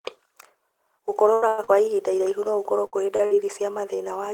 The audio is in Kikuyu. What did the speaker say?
Gũkorora kwa ihinda iraihu nogũkorwo kũrĩ ndariri cia mathĩna wa